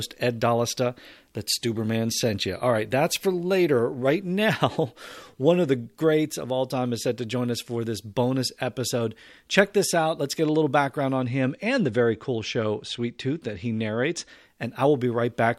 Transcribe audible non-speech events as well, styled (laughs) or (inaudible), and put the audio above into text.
Ed Dollista that Stuberman sent you. All right, that's for later. Right now, (laughs) one of the greats of all time is set to join us for this bonus episode. Check this out. Let's get a little background on him and the very cool show, Sweet Tooth, that he narrates. And I will be right back